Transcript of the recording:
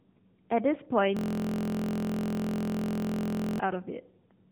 at this point out of it